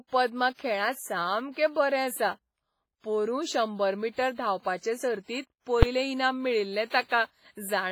पद्मा खेळांत सामकें बरें आसा. पोरूं शंबर मीटर धांवपाचें सर्तींत पयलें इनाम मेळिल्लें ताका, जाणा.